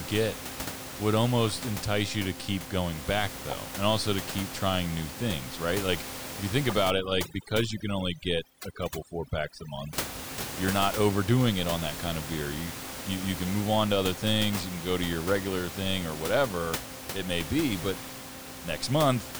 get would almost entice you to keep going back though and also to keep trying new things right like if you think about it like because you can only get a couple four packs a month you're not overdoing it on that kind of beer you you, you can move on to other things you can go to your regular thing or whatever it may be but next month